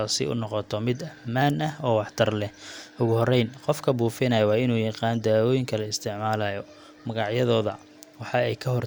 u noqoto mid ammaan ah oo waxtar leh. Ugu horreyn, qofka buufinaya waa inuu yaqaan dawooyinka la isticmaalayo magacyadooda, waxa ay ka